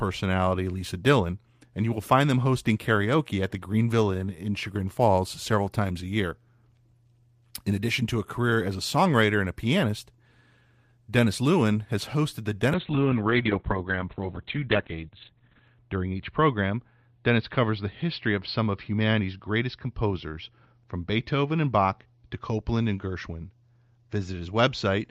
personality Lisa Dillon, and you will find them hosting karaoke at the Greenville Inn in Chagrin Falls several times a year. In addition to a career as a songwriter and a pianist, Dennis Lewin has hosted the Dennis Lewin radio program for over two decades. During each program, Dennis covers the history of some of humanity's greatest composers, from Beethoven and Bach to Copland and Gershwin. Visit his website,